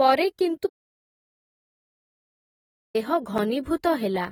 ପରେ, କିନ୍ତୁ ସନ୍ଦେହ ଘନୀଭୂତ ହେଲା ।